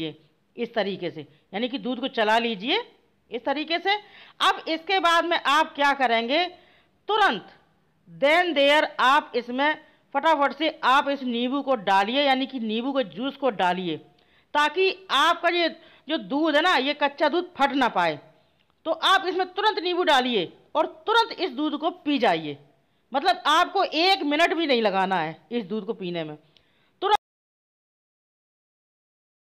इस तरीके से यानी कि दूध को चला लीजिए इस तरीके से अब इसके बाद में आप क्या करेंगे तुरंत देन देयर आप इसमें फटाफट से आप इस नींबू को डालिए यानी कि नींबू के जूस को डालिए ताकि आपका ये जो दूध है ना ये कच्चा दूध फट ना पाए तो आप इसमें तुरंत नींबू डालिए और तुरंत इस दूध को पी जाइए मतलब आपको एक मिनट भी नहीं लगाना है इस दूध को पीने में तुरंत